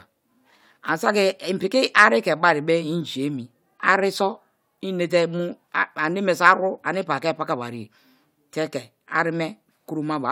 Ani saki inpiki ari̱ ke baribo inji emi, ari so inete mu ane me so aru ane ipake pakawariye, teke ari me kuromaba